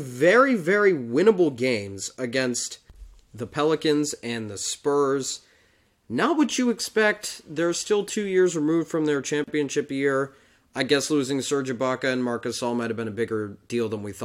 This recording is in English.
very, very winnable games against the Pelicans and the Spurs. Not what you expect. They're still two years removed from their championship year. I guess losing Serge Ibaka and Marc Gasol might have been a bigger deal than we thought